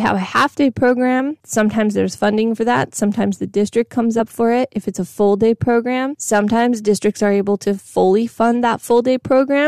have a half day program, sometimes there's funding for that. Sometimes the district comes up for it. If it's a full day program, sometimes districts are able to fully fund that full day program.